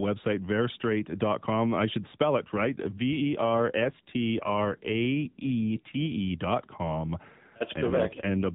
website, verstraete.com. I should spell it right, V E R S T R A E T E dot com. That's and, correct. And uh,